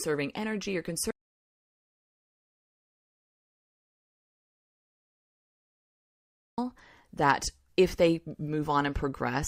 conserving energy or conserving now, that if they move on and progress